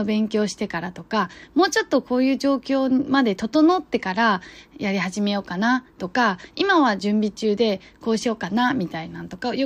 勉強してからとかもうちょっとこういう状況まで整ってからやり始めようかなとか今は準備中でこうしようかなみたいなんとかよ